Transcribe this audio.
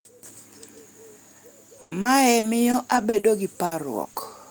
"Mae miyo abedo gi parruok."""